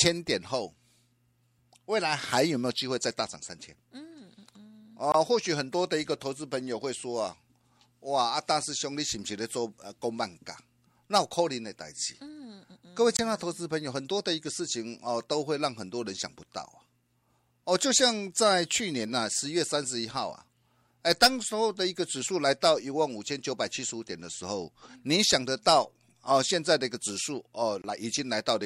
千点后，未来还有没有机会再大涨三千？嗯嗯啊，或许很多的一个投资朋友会说啊，哇，大师兄弟醒不起来做呃公办港？那我扣你那代金。嗯嗯嗯。各位其他投资朋友，很多的一个事情哦，都会让很多人想不到啊。哦，就像在去年呢，十月三十一号啊。哎，当时候的一个指数来到一万五千九百七十五点的时候，你想得到哦，现在的一个指数哦，来已经来到了